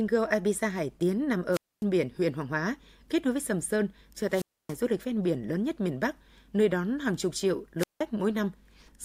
Ibiza Hải Tiến nằm ở biển huyện Hoàng Hóa, kết nối với Sầm Sơn, trở du lịch ven biển lớn nhất miền Bắc, nơi đón hàng chục triệu lượt khách mỗi năm. Dự